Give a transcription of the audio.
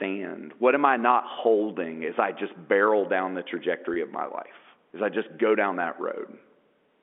What am I not holding as I just barrel down the trajectory of my life, as I just go down that road?